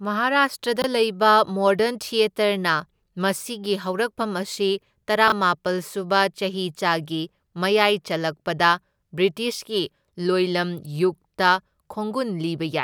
ꯃꯍꯥꯔꯥꯁꯇ꯭ꯔꯗ ꯂꯩꯕ ꯃꯣꯗꯔꯟ ꯊꯤꯌꯦꯇꯔꯅ ꯃꯁꯤꯒꯤ ꯍꯧꯔꯛꯐꯝ ꯑꯁꯤ ꯇꯔꯥꯃꯥꯄꯜ ꯁꯨꯕ ꯆꯍꯤꯆꯥꯒꯤ ꯃꯌꯥꯏ ꯆꯜꯂꯛꯄꯗ ꯕ꯭ꯔꯤꯇꯤꯁꯀꯤ ꯂꯣꯏꯂꯝ ꯌꯨꯒꯇ ꯈꯣꯡꯒꯨꯟ ꯂꯤꯕ